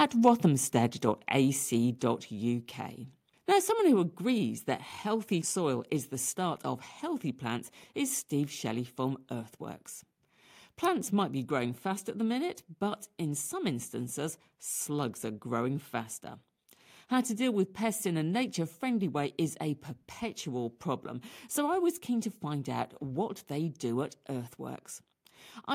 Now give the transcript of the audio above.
at rothamsted.ac.uk. Now, someone who agrees that healthy soil is the start of healthy plants is Steve Shelley from Earthworks. Plants might be growing fast at the minute, but in some instances, slugs are growing faster. How to deal with pests in a nature friendly way is a perpetual problem, so I was keen to find out what they do at Earthworks. I